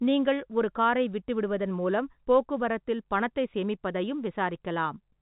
நீங்கள் ஒரு காரை விட்டுவிடுவதன் மூலம் போக்குவரத்தில் பணத்தை சேமிப்பதையும் விசாரிக்கலாம்.